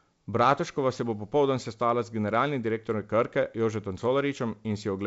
Bratuškova se bo popoldan sestala z generalnim direktorjem Krke Jožetom Colaričem in si